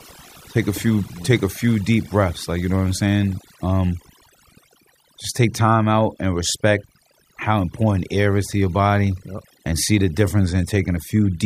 take a few take a few deep breaths. Like you know what I'm saying. Um, just take time out and respect how important air is to your body yep. and see the difference in taking a few